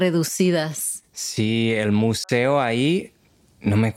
reducidas. Sí, el museo ahí, no me